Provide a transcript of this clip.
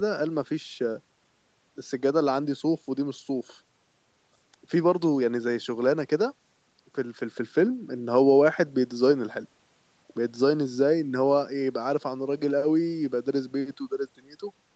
قال ما فيش آه، السجاده اللي عندي صوف ودي مش صوف في برضو يعني زي شغلانه كده في ال- في ال- في الفيلم ان هو واحد بيديزاين الحلم بيتزاين ازاي ان هو ايه يبقى عارف عن الراجل قوي يبقى دارس بيته ودارس دنيته